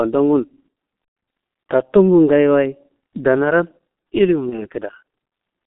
kuntongun tattungun ngaayowaye, ndanarom ilimngayi keda.